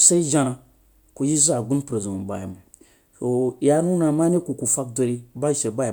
sai jenah bəg wuh kuyi zag asumpar zaubu ye mang tsah ya nuna more ku ky fas dori bai she bayemang